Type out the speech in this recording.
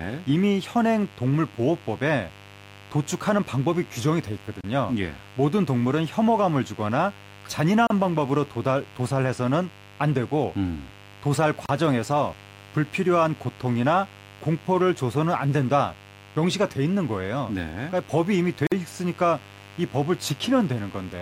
네. 이미 현행 동물 보호법에 도축하는 방법이 규정이 돼 있거든요. 예. 모든 동물은 혐오감을 주거나 잔인한 방법으로 도달, 도살해서는 안 되고 음. 도살 과정에서 불필요한 고통이나 공포를 줘서는 안 된다. 명시가 돼 있는 거예요. 네. 그러니까 법이 이미 돼 있으니까 이 법을 지키면 되는 건데